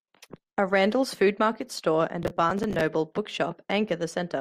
A Randall's Food Markets store and a Barnes and Noble bookshop anchor the center.